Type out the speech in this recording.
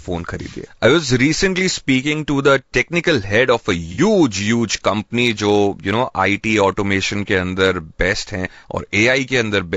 phone खरीदिए I was recently speaking to the technical head of अज यूज company जो यू नो टी ऑटोमेशन के अंदर बेस्ट हैं और ए आई के अंदर